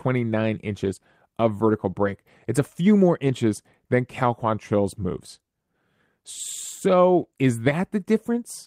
29 inches of vertical break. It's a few more inches than Cal Quantrill's moves. So is that the difference?